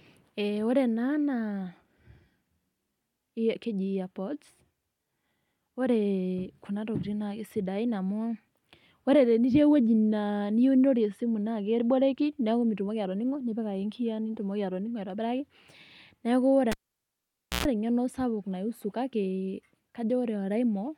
Ore ena naa keji ear pods, ore kuna tokiting na kesidain amu ore tenitii ewueji naa eniyieu nirorie esimu na keboreki neeku mitumoki atoning'o, nipik ake nkiyiaa nitumoki atoning'o aitobiraki. Neeku ore eng'eno sapuk nai husu kake kajo ore Oraimo,